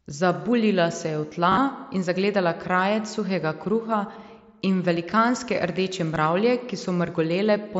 Zabuljila se je v tla in zagledala krajec suhega kruha in velikanske rdeče mravlje, ki so mrgolele